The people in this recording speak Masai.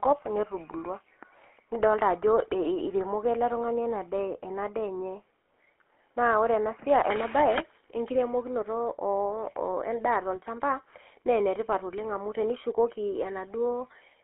enkop netubulua nidolita ajooo iremoko ele tunganii enaa daa enye naa koree ena siai enkirimokinoto endaa too olchamaba naa enetipat oleng amuu tenishukoki